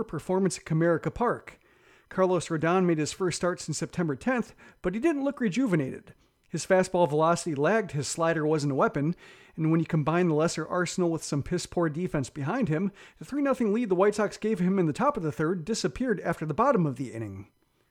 performance at Comerica Park. Carlos Rodon made his first start since September 10th, but he didn't look rejuvenated. His fastball velocity lagged, his slider wasn't a weapon, and when you combine the lesser arsenal with some piss poor defense behind him, the 3 0 lead the White Sox gave him in the top of the third disappeared after the bottom of the inning.